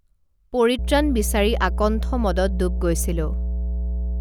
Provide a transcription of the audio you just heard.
পৰিত্ৰাণ বিচাৰি আকণ্ঠ মদত ডুব গৈছিলো